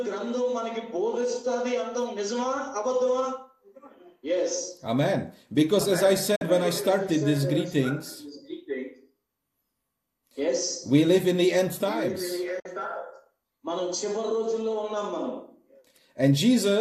Yes. Amen. Because as I said when I started these greetings, Yes. We live in the end times. And Jesus,